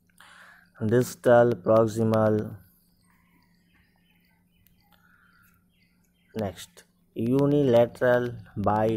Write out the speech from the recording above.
distal proximal next unilateral